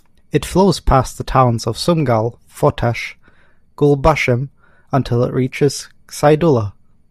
It flows past the towns of Sumgal, Fotash, Gulbashem, until it reaches Xaidulla.